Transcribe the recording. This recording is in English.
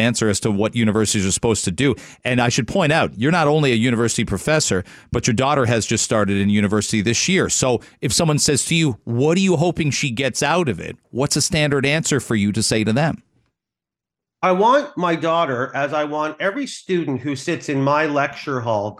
answer as to what universities are supposed to do. And I should point out, you're not only a university professor, but your daughter has just started in university this year. So if someone says to you, "What are you hoping she gets out of it?" What's a standard answer for you to say to them? I want my daughter, as I want every student who sits in my lecture hall,